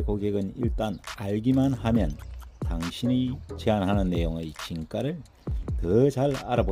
고객은 일단 알기만 하면 당신이 제안하는 내용의 진가를 더 잘 알아볼